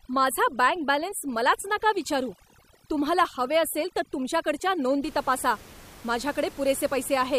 माझा bank balance मलाच नका विचारू. तुम्हाला हवे असेल तर तुमच्याकडच्या नोंदी तपासा. माझ्याकडे पुरेसे पैसे आहेत.